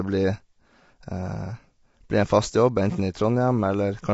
det blir blir en fast jobb, enten i Trondhjem eller